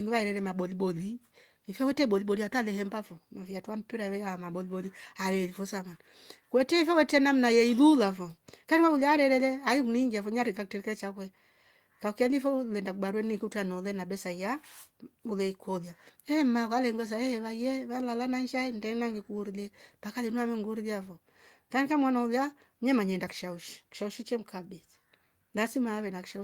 vingwarere maboliboli mfyute bolibolia atale hembavo mviatwa mpira wehia maboliboli ahe vusama. kweti vuu vete namna yei dhuu lafo kama ularere aiumningia vonya rikakte vesavwe kakunia voo lwenda mbaroni kukta nalwe na besa iyaa mhh guu- guuleikolia ehh mavale luvesa ehh vaie valalal naisha ndema nikuruli paka lemla nu nguridiavo kankana mwana ulioa nemanyenda kshaushwi. kshaushi che mkarbete lazima awe na kishawishi